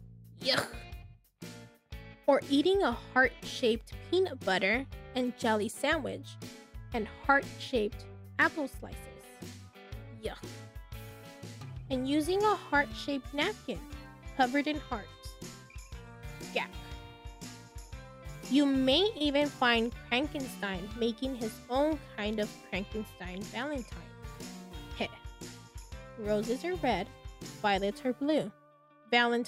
Yuck. Or eating a heart shaped peanut butter and jelly sandwich and heart-shaped apple slices. Yuck. And using a heart-shaped napkin covered in hearts. Gack. You may even find Crankenstein making his own kind of Crankenstein valentine. Heh. Roses are red, violets are blue. Valentine's